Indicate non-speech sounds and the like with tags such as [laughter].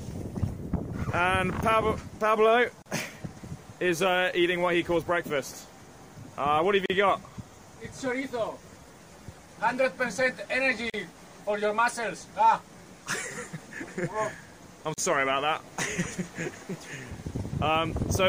And Pablo, Pablo is uh, eating what he calls breakfast. Uh, what have you got? It's chorizo. 100% energy for your muscles. Ah. [laughs] I'm sorry about that. [laughs] um, so